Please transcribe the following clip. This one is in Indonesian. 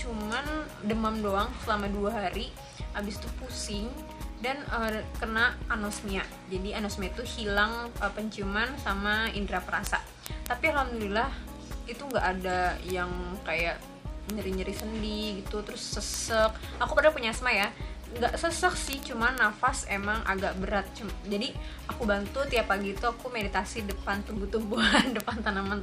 cuman demam doang selama dua hari abis itu pusing dan uh, kena anosmia jadi anosmia itu hilang uh, penciuman sama indera perasa tapi alhamdulillah itu nggak ada yang kayak nyeri-nyeri sendi gitu terus sesek aku pernah punya asma ya nggak sesek sih cuman nafas emang agak berat jadi aku bantu tiap pagi itu aku meditasi depan tumbuh-tumbuhan depan tanaman-tanaman